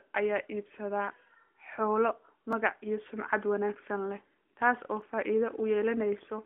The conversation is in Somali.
ayaa iibsada xoolo magac iyo sumcad wanaagsan leh, taas oo faa�iido u yeelanaysa